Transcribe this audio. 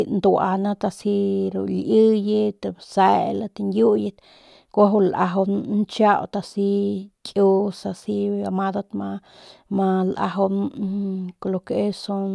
duanat asi ya ru liyet baseelat ñyudat kuajau lajaun nchiaut asi kius asi madat ma lagaun lo que es son